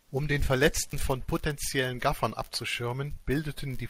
Um den Verletzten von potenziellen Gaffern abzuschirmen, bildeten die